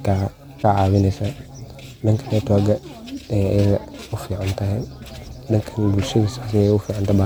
Aya kacaweeneysah, dabka network ka ee Aya uficantahay danga bulshada wa u ficantahay.